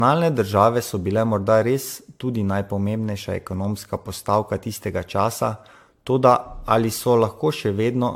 države so bile morda res tudi najpomembnejša ekonomska postavka tistega časa, toda ali so lahko še vedno